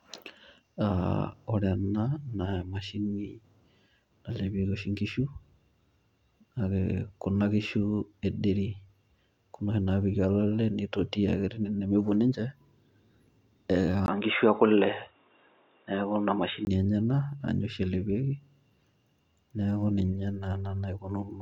AAA ore ena naa emashini nalepieki oshi inkishu kake Kuna kishu e dairy Kuna oshi napiki olale nitoti ake tine nepuo ninche ee nkishu ekule. Neku Ina mashini enye ena naa ninye oshi elepieki .neaku ninye naa